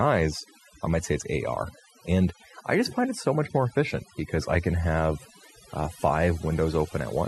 eyes, I might say it's AR. And I just find it so much more efficient because I can have uh, five windows open at